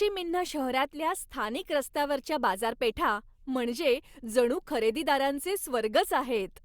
ची मिन्ह शहरातल्या स्थानिक रस्त्यावरच्या बाजारपेठा म्हणजे जणू खरेदीदारांचे स्वर्गच आहेत.